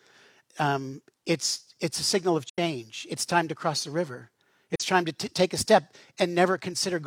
um, it's it's a signal of change it's time to cross the river it's time to t- take a step and never consider